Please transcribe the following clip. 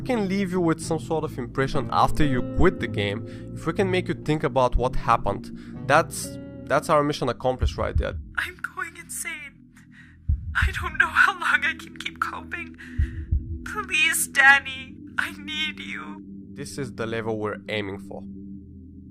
can leave you with some sort of impression after you quit the game, if we can make you think about what happened, that's that's our mission accomplished right there. I'm going insane. I don't know how long I can keep coping. Please, Danny, I need you. This is the level we're aiming for.